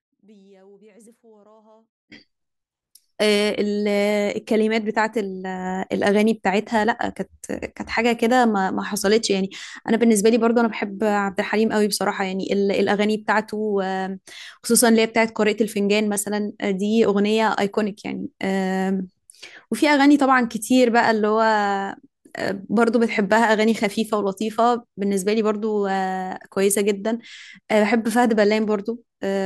آه، ال- الكلمات بتاعت ال- الأغاني بتاعتها لأ كانت كانت حاجة كده ما ما حصلتش يعني أنا بالنسبة لي برضو أنا بحب عبد الحليم قوي بصراحة يعني ال- الأغاني بتاعته آه، خصوصا اللي هي بتاعت قارئة الفنجان مثلا آه، دي أغنية أيكونيك يعني آم، وفي أغاني طبعا كتير بقى اللي هو آه، برضو بتحبها أغاني خفيفة ولطيفة بالنسبة لي برضو آه، كويسة جدا أه بحب فهد بلان برضو